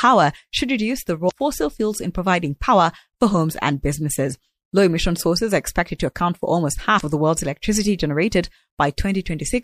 power, should reduce the role fossil fuels in providing power for homes and businesses. Low emission sources are expected to account for almost half of the world's electricity generated by 2026